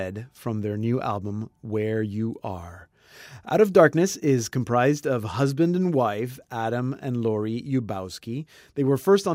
Bread from their new album, Where You Are. Out of Darkness is comprised of husband and wife, Adam and Lori Yubowski. They were first on